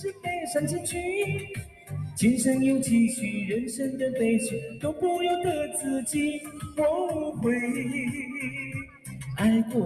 是悲伤结局？情深有几许？人生的悲喜都不由得自己。我无悔，爱过